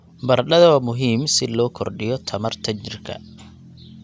Baradhada waa muhiim si loo kordhiyo tamarta jirka.